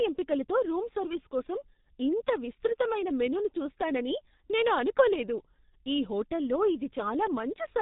ఎంపికలతో room service కోసం ఇంత విస్తృతమైన మెనూను చూస్తానని నేను అనుకోలేదు. ఈ హోటల్లో ఇది చాలా మంచి